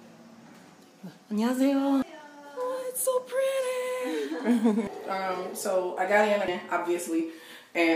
안녕하세요. Oh, it's so pretty. um, so I got in, I in, obviously, and